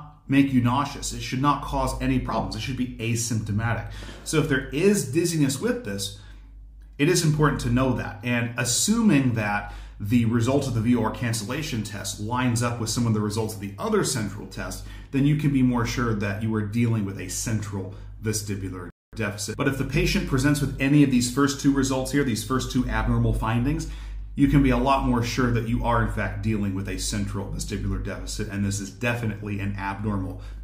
make you nauseous. It should not cause any problems. It should be asymptomatic. So if there is dizziness with this, it is important to know that. And assuming that the result of the VOR cancellation test lines up with some of the results of the other central test, then you can be more assured that you are dealing with a central vestibular deficit. But if the patient presents with any of these first two results here, these first two abnormal findings, you can be a lot more sure that you are in fact dealing with a central vestibular deficit and this is definitely an abnormal